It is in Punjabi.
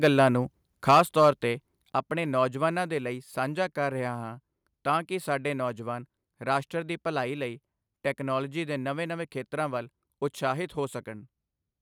ਗੱਲਾਂ ਨੂੰ ਖ਼ਾਸ ਤੌਰ ਤੇ ਆਪਣੇ ਨੌਜਵਾਨਾਂ ਦੇ ਲਈ ਸਾਂਝਾ ਕਰ ਰਿਹਾ ਹਾਂ ਤਾਂ ਕਿ ਸਾਡੇ ਨੌਜਵਾਨ ਰਾਸ਼ਟਰ ਦੀ ਭਲਾਈ ਲਈ ਟੈਕਨਾਲੋਜੀ ਦੇ ਨਵੇਂ ਨਵੇਂ ਖੇਤਰਾਂ ਵੱਲ ਉਤਸ਼ਾਹਿਤ ਹੋ ਸਕਣ।